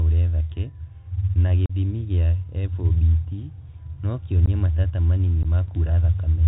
thake ,na gĩthimi gĩa FOBT nokĩone matata manini ma kura thakame